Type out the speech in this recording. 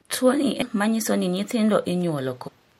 Tuo ni manyiso ni nyithindo inyuolo